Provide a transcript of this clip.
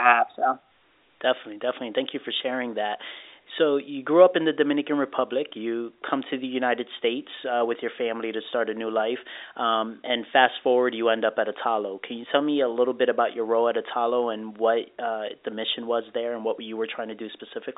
have. So definitely, definitely. Thank you for sharing that. So you grew up in the Dominican Republic. You come to the United States uh, with your family to start a new life. Um, and fast forward, you end up at Attollo. Can you tell me a little bit about your role at Attollo and what uh, the mission was there and what you were trying to do specifically?